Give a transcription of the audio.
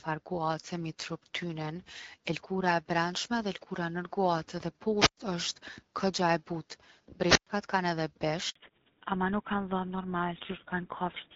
nifar guace mi trup tynin. E lkura e brendshme dhe lkura nër guacë edhe poshtë osht kogja e butë. Breshkat kan edhe bisht ama nuk kan dhom normal qysh kan kafsht